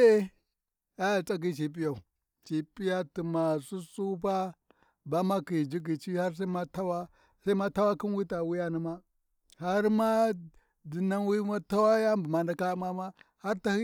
te-e, tsagyi ci p’iyau, ci p’iya tuma Sussu pa ba ma khiyi jigyi ci har Sai-ma-Sai ma tawa idin wi ta Wuyani ma, harma wi dinnan, ma tawu yani buma ndaka U’mma ma, har lehin tahyiyi,